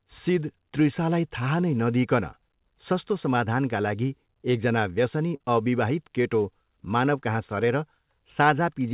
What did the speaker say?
सिद त्रिसालाई थाहा नै नदिइकन सस्तो समाधानका लागि एकजना व्यसनी अविवाहित केटो मानवकहाँ सरेर साझा पिजीमा